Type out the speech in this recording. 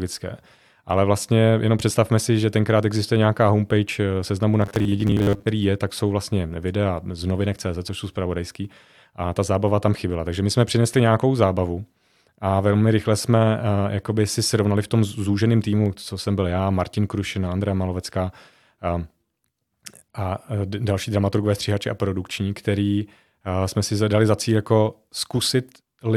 logické. Ale vlastně jenom představme si, že tenkrát existuje nějaká homepage eh, seznamu, na který jediný video, který je, tak jsou vlastně videa z novinek CZ, což jsou zpravodajský. A ta zábava tam chyběla. Takže my jsme přinesli nějakou zábavu a velmi rychle jsme uh, jakoby si srovnali v tom zúženém týmu, co jsem byl já, Martin Krušina, Andrea Malovecká uh, a další dramaturgové stříhači a produkční, který uh, jsme si zadali za cíl jako zkusit